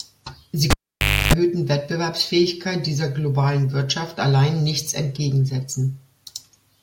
Sie erhöhten Wettbewerbsfähigkeit dieser globalen Wirtschaft allein nichts entgegensetzen.